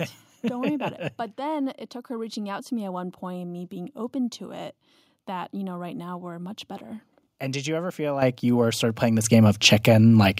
Don't worry about it. But then it took her reaching out to me at one point and me being open to it that, you know, right now we're much better. And did you ever feel like you were sort of playing this game of chicken? Like,